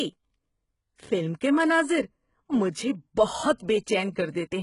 Film کے مناظر مجھے بہت بے چین کر دیتے ہیں۔